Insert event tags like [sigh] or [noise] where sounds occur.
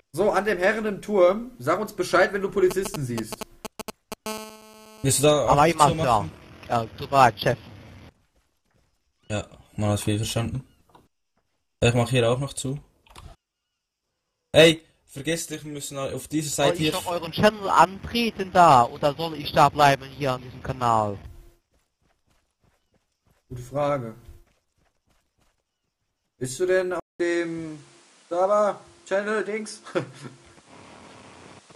So, an dem Herren im Turm, sag uns Bescheid, wenn du Polizisten siehst. Bist du da? Aber ich mach da. Ja, super, Chef. Ja, man hat viel verstanden. Ich mache hier auch noch zu. Ey, vergesst, wir müssen auf dieser Seite hier. Soll ich noch euren Channel antreten da? Oder soll ich da bleiben hier an diesem Kanal? Gute Frage. Bist du denn auf dem Server Channel Dings? [laughs]